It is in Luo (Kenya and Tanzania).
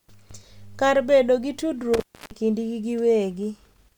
Kar bedo gi tudruok kindgi giwegi.